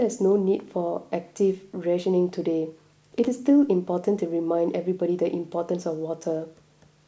is no need for active rationing today it is still important to remind everybody the importance of water